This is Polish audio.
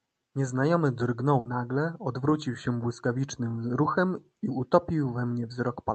"Nieznajomy drgnął nagle, odwrócił się błyskawicznym ruchem i utopił we mnie wzrok